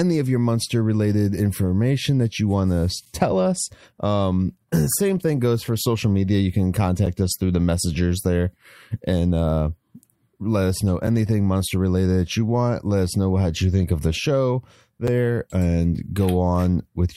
any of your monster related information that you want to tell us. Um, same thing goes for social media. You can contact us through the messengers there and uh, let us know anything monster related that you want. Let us know what you think of the show there and go on with